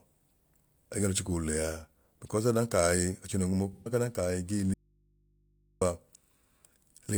ẹgẹẹ n'ochiko lẹa because adan kai ọchẹ noo nwum uklọ k'odan nai giili gọa n'ili